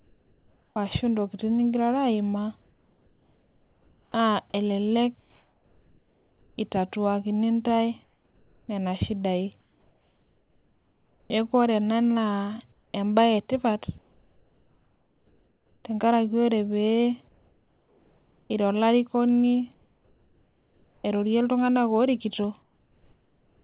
arashu ntokitin nigirara aimiaa naa elelek itatuakini ntae nena shidai neeku ore ena naa embaye etipat tenkari ore pee iro olarikoni airorie iltung'anak oorikito